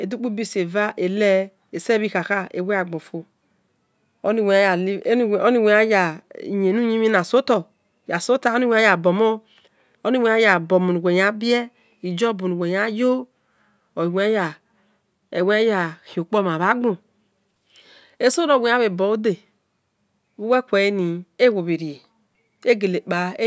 ukpo e beans eva ese bhi kha-kha ewe agbon fo ani uwe yanyah yin eni yumhin so tor oni uwe yan ya bomon nuwe yan bhe sob nuwe yan yo ole uwe yan yakhi on kpo mhan bhagbo eso ro nuwe yan bhe buolude egele rie ege lekpa